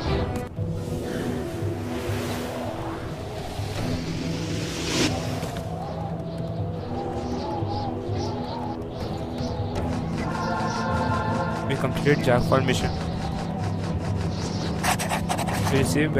complete Jack mission receive